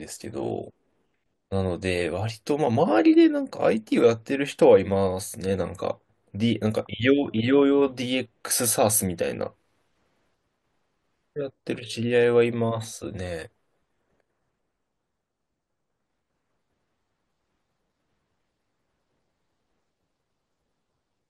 ですけど、なので、割と、まあ、周りでなんか IT をやってる人はいますね。なんか、D、なんか医療、医療用 DX サースみたいな、やってる知り合いはいますね。